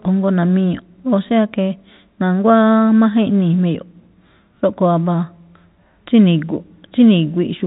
rúꞌkho̱ jngóo namíñuꞌ, o sea que na̱nguá máján iꞌnii̱ mijyu̱ꞌ, rúꞌkho̱ waba tsíni̱gu̱ꞌ, tsíni̱gui̱ꞌ